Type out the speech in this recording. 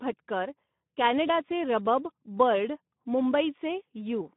भटकर, कॅनडाचे रबब बर्ड, मुंबईचे यू.